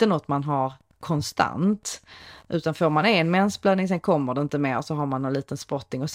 något man har konstant. Utan får man en mensblödning, sen kommer det inte mer, så har man en liten spotting och